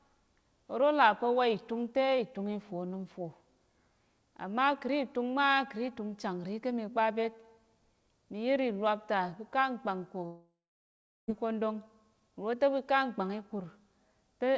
Oro là pa̱ wa ìtung te, ìtung i fo onəm fo, a má akəri ìtung má akəri ìtung chàng nri ká̱ mi kpa byet. Mi yír ìlwap ta mi ká mkpang ko, ikondong, nro te ɓu ká mkpang ikur, te